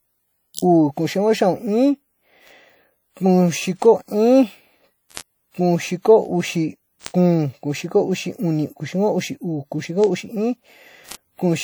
i, kuu xíko í, kuu xíko úxi kuu, kuu xíko úxiuni, kuu xíko una, kuu xíko úxi i, kuu